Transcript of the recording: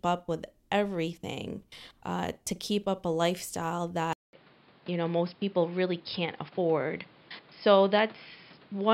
up with everything uh, to keep up a lifestyle that you know most people really can't afford so that's one